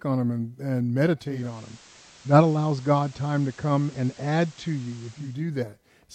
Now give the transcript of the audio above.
on them and, and meditate on them. That allows God time to come and add to you if you do that.